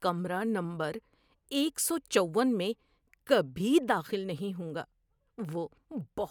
کمرہ نمبر ایک سو چون میں کبھی داخل نہیں ہوں گا، وہ